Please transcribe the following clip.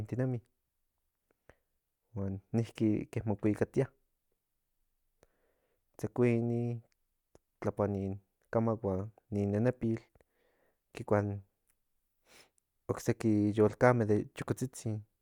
huan niki ke mo kuikatia tsekuini tlapoa nin kamak huan ni nenepil kikua ocseki yolkame de chokotzitzin